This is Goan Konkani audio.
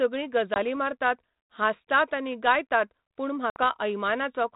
सगळी गजाली मारतात, हांसतात आनी गायतात पूण म्हाका ऐमानाचो